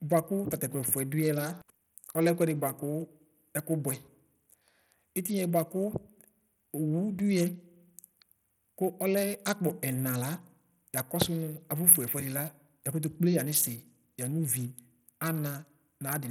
bʋakʋ tatɛkʋ ɛfʋɛ dʋ yɛla ɔlɛ ɛkʋdi bʋakʋ ɛnala yakɔsʋ ωʋ afɔfʋe la yakʋtʋ kple yanisi nʋ yanʋvi ana nadiω